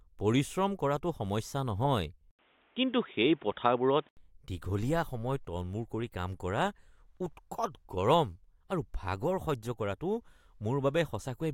পৰিশ্ৰম কৰাটো সমস্যা নহয়, কিন্তু সেই পথাৰবোৰত দীঘলীয়া সময় তলমূৰ কৰি কাম কৰা, উৎকত গৰম আৰু ভাগৰ সহ্য কৰাটো মোৰ বাবে সঁচাকৈয়ে